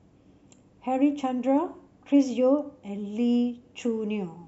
Harichandra Chris Yeo and Lee Choo Neo